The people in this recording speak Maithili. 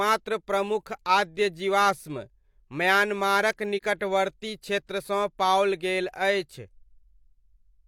एकमात्र प्रमुख आद्य जीवाश्म म्यान्मारक निकटवर्ती क्षेत्रसँ पाओल गेल अछि।